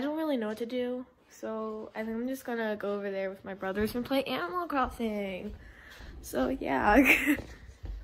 don't really know what to do. So I think I'm just gonna go over there with my brothers and play Animal Crossing. So yeah.